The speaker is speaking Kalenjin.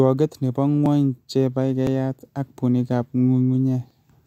Kirwooget ne po ng'wony: chebaigeiyat ak puunigap ng'ung'unyek.